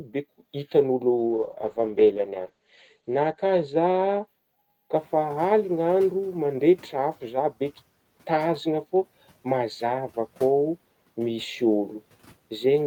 be ko hitan'ôlo avy ambelagny agny, na ka zah ka fa aligny andro mandrehitra afo zah be ky tazagna fô mazava kô misy ôlo, zegny